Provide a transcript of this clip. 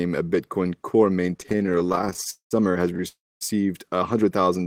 a Bitcoin core maintainer last summer has received a $100,000